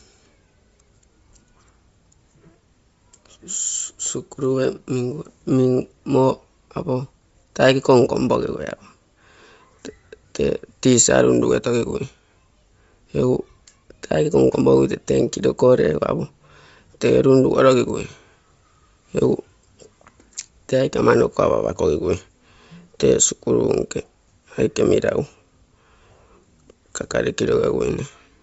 Sikurue ee mimmo apo, tee aike konkonpogigui, tee tisa run-rugetogigui. Egu tee aike kon-konpogigui ten; kiloko regu apo, tege run-rogorogigui egu tee aike amanoke an-apakogigui apo, tee sikuru nke aike meragu, kakariki logeguine.